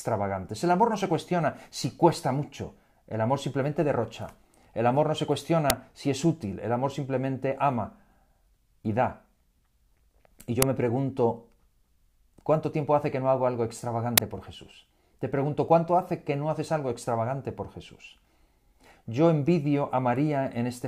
extravagantes. El amor no se cuestiona si cuesta mucho, el amor simplemente derrocha. El amor no se cuestiona si es útil, el amor simplemente ama y da. Y yo me pregunto, ¿cuánto tiempo hace que no hago algo extravagante por Jesús? Te pregunto, ¿cuánto hace que no haces algo extravagante por Jesús? Yo envidio a María en este